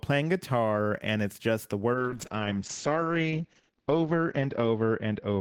playing guitar, and it's just the words, I'm sorry, over and over and over